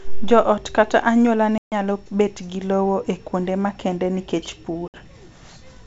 Joot kata anyuola ne nyalo bet gi lowo e kuonde makende nikech pur